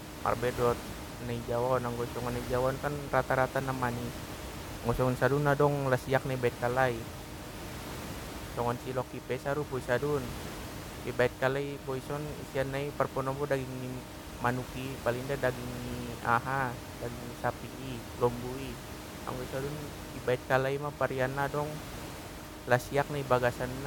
marbeda dot nai jawaon, anggo songon nai jawa on kan rata rata namanis, anggo songon i sadun adong lasiakna i baen kalai, songon cilok i pe sarupo i sadun, i baen kalai anggo ison isian nai par manombo daging ni man- manuk i pala inda daging ni aha daging ni sapi i lombu i, anggo i sadun i bae kalai ma varianna adong lasiakna i bagasan